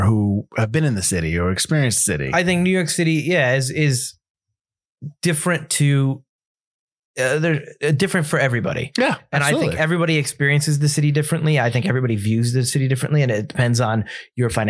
who have been in the city or experienced the city. I think New York City, yeah, is is different to uh, they're uh, different for everybody. Yeah, and absolutely. I think everybody experiences the city differently. I think everybody views the city differently, and it depends on your